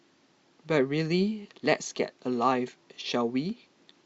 but really let's get a life shall we